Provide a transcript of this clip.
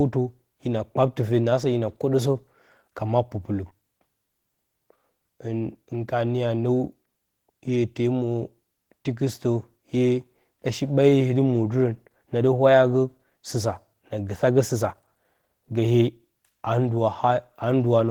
orətə, hina kpap tɨfe naasə hina koɗəsə ka ma pupuluk hɨn, hɨn ka niyo a now, hye te mwo tikɨstə, hye ɗashi ɓayi, hye dɨ mwo tɨrən nadɨ wayagə sɨsa, na gisa gə sɨsa. gə hye a ndɨwa nə